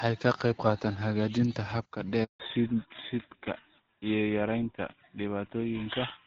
ka qaybqaadataa hagaajinta habka dheef-shiidka iyo yaraynta dhibaatooyinka